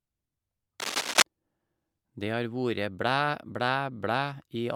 Det har vore blæ, blæ, blæ i